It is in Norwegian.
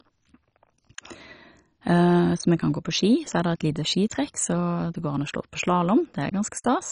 Så vi kan gå på ski, så er der et lite skitrekk, så det går an å slå på slalåm, det er ganske stas.